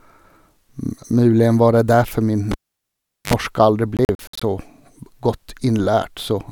Möjligen var det derfor min norsk aldri ble så godt innlært, så...